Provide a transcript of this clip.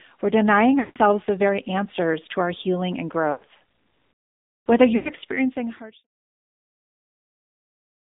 we're denying ourselves the very answers to our healing and growth. Whether you're experiencing hardship right now, or you